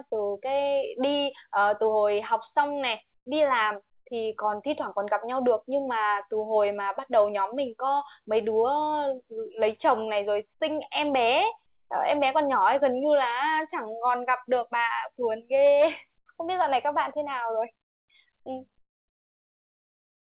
từ cái đi ờ, từ hồi học xong này đi làm thì còn thi thoảng còn gặp nhau được nhưng mà từ hồi mà bắt đầu nhóm mình có mấy đứa lấy chồng này rồi sinh em bé ờ, em bé còn nhỏ ấy, gần như là chẳng còn gặp được bà buồn ghê không biết dạo này các bạn thế nào rồi ừ.